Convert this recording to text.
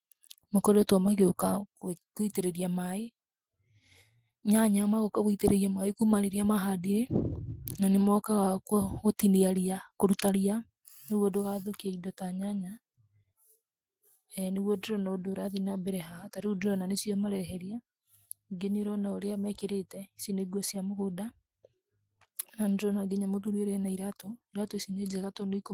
Makoretwo magĩũka gũitĩrĩrĩa maaĩ, nyanya magaũka gũitĩrĩria maaĩ kuuma rĩrĩa maahandire, na nĩ mookaga gũtinia ria, kũruta ria nĩguo ndũgathũkie indo ta nyanya, ĩ, nĩguo ndĩrona ũndũ ũyũ ũrathiĩ nambere. Ta rĩu nĩ ndĩrona nĩcio mareeheria. Ningĩ nĩ ũrona ũrĩa meekĩrĩte, ici nĩ nguo cia mũgũnda. Na nĩ ndĩrona nginya mũthuri ũrĩa ena iratũ. Iratũ icio nĩ njega tondũ nĩ